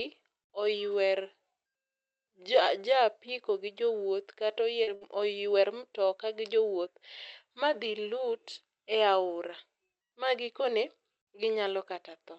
oywer jo japiko gi jowuoth, kata oyer oywer mtoka gi jowuoth ma gilutre e aora ma gikone, ginyalo kata tho.